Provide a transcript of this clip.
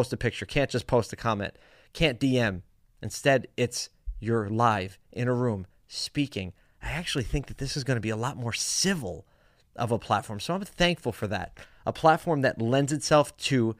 a picture, can't just post a comment, can't DM. Instead, it's you're live in a room speaking. I actually think that this is going to be a lot more civil of a platform. So I'm thankful for that. A platform that lends itself to